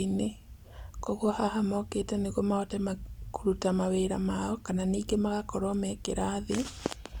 koguo haha mokĩte nĩguo mahote kũruta mawĩra mao kana ningĩ magakorwo me kĩrathi